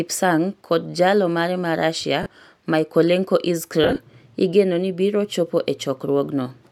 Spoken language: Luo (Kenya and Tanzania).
Kipsang kod Jalo mare ma Russia Mykolenko Izkr igeno ni biro chopo e chokruogno.